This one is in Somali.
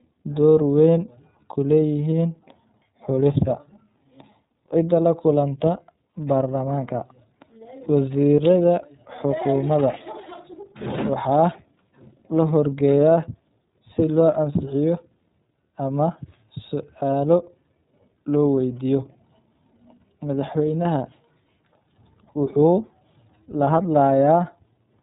door weyn kuleyihiin xulista, waziirada xakumada waxaa la hor geeya si loo ansixiyo ama suaalo loo weydiyo, madax weynaha wuxuu lahadlaaya